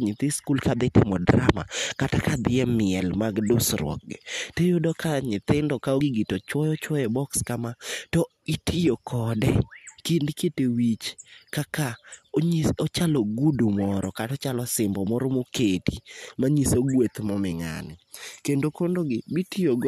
nyithi skul kadhi timo drama kata ka dhi e miel mag dursuok, tiyudo ka nyithindo kawo gigi tochwoyo chwoyo e boks kama, to itiyo kode, kendo iketo e wich kaka, ochalo ogudu moro kata ochalo osimbo moro moketi manyiso gweth momi ng'ani. Kendo kondogi, gitiyo